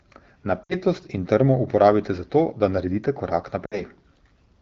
Napetost in trmo uporabite za to, da naredite korak naprej.